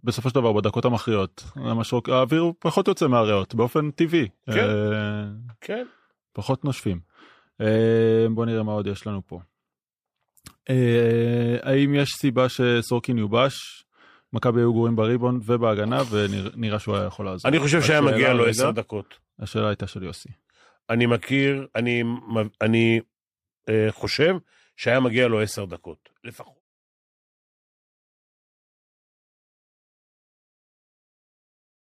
בסופו של דבר בדקות המכריעות המשרוק, האוויר פחות יוצא מהריאות באופן טבעי כן, אה, כן. פחות נושפים. אה, בוא נראה מה עוד יש לנו פה. אה, האם יש סיבה שסורקין יובש? מכבי היו גורים בריבון ובהגנה ונראה שהוא היה יכול לעזור. אני חושב שהיה מגיע לו 10 דקות. השאלה הייתה של יוסי. אני מכיר, אני, אני אה, חושב שהיה מגיע לו עשר דקות. לפחות לנסות. לראות, תראה, במשחק הזה אתה גם, אתה קצת מפחד לנסות,